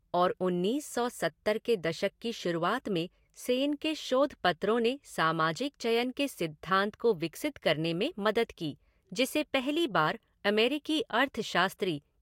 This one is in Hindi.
और उन्नीस सौ सत्तर के दशक की शुरुआत में सेन के शोधपत्रों ने सामाजिक चयन के सिद्धांत को विकसित करने में मदद की, जिसे पहली बार अमेरिकी अर्थशास्त्री